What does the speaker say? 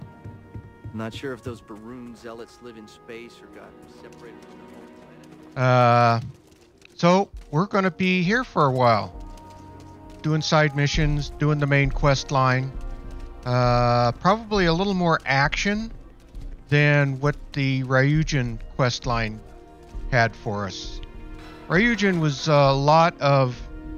I'm not sure if those Baroon zealots live in space or got separated from the whole planet. Uh, so we're going to be here for a while, doing side missions, doing the main quest line. Uh, probably a little more action than what the Ryujin quest line had for us. Ryujin was a lot of